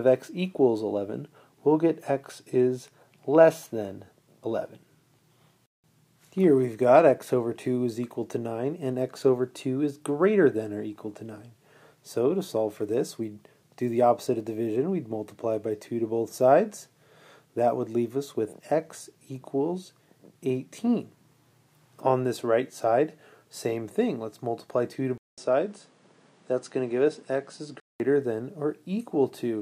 of x equals 11, we'll get x is less than 11. Here we've got x over 2 is equal to 9, and x over 2 is greater than or equal to 9. So to solve for this, we'd do the opposite of division. We'd multiply by 2 to both sides. That would leave us with x equals 18. On this right side, same thing, let's multiply 2 to both sides. That's going to give us x is greater than or equal to